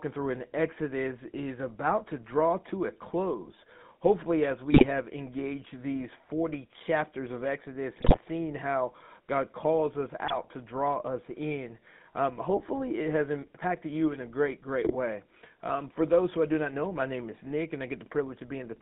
through in Exodus is about to draw to a close. Hopefully, as we have engaged these 40 chapters of Exodus and seen how God calls us out to draw us in, um, hopefully it has impacted you in a great, great way. Um, for those who I do not know, my name is Nick, and I get the privilege of being the